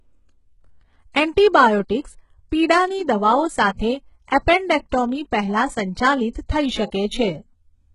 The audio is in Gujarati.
એન્ટિબાયોટિક્સ, પીડાની દવાઓ સાથે, એપેન્ડેક્ટોમી પહેલાં સંચાલિત થઈ શકે છે.